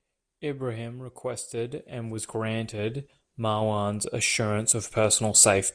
Ibrahim requested and was granted Marwan's assurance of personal safety.